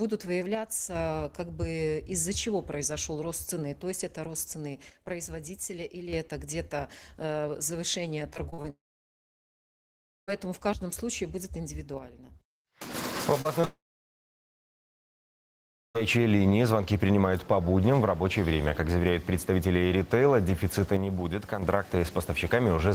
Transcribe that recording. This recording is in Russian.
будут выявляться как бы из-за чего произошел рост цены, то есть это рост цены производителя или это где-то э, завышение торговой поэтому в каждом каждом случае будет индивидуально. В областных горячие линии. Звонки принимают по будням в рабочее время. Как заверяют представители ритейла, дефицита не будет. Контракты с поставщиками уже